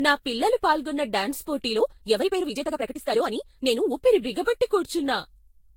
నా పిల్లలు పాల్గొన్న డాన్స్ పోటీలో ఎవరి పేరు విజేతగా ప్రకటిస్తారో అని నేను ఊపిరి బిగపట్టి కూర్చున్నా.